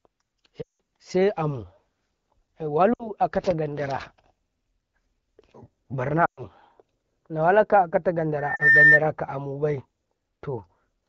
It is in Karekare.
see ammu wallu akata gandara barna walaka akata gandar agandara kaammubai to